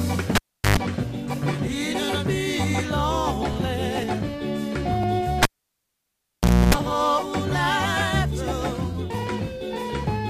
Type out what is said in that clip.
You needn't be alone.